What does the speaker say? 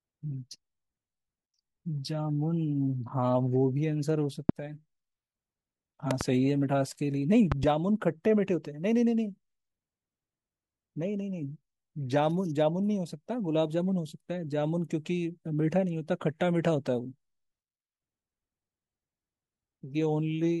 हैं जामुन हाँ वो भी आंसर हो सकता है हाँ सही है मिठास के लिए नहीं जामुन खट्टे मीठे होते हैं नहीं नहीं नहीं नहीं नहीं नहीं नहीं जामुन जामुन नहीं हो सकता गुलाब जामुन हो सकता है जामुन क्योंकि मीठा नहीं होता खट्टा मीठा होता है वो ये ओनली